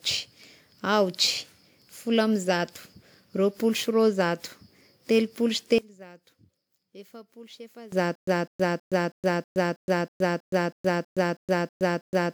aotry: aotry, folo amy zato, ropolo sy rônzato, telopolo sy telozato, efapolo sy efazato,